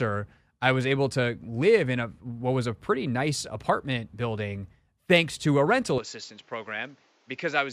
I was able to live in a what was a pretty nice apartment building thanks to a rental assistance program because I was